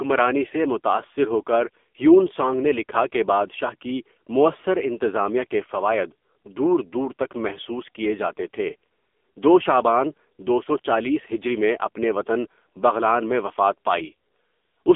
حکمرانی سے متاثر ہوکر ہیون سانگ نے لکھا کہ بادشاہ کی موثر انتظامیہ کے فوائد دور دور تک محسوس کیے جاتے تھے ۲شعبان ۲۴۰ھ میں اپنے وطن بغلان میں وفات پائی،